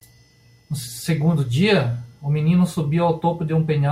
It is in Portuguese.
No segundo dia?, o menino subiu ao topo de um penhasco